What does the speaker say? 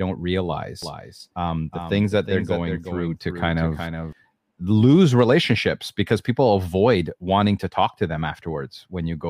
don't realize um, the things that they're going through to kind of lose relationships because people avoid wanting to talk to them afterwards when you go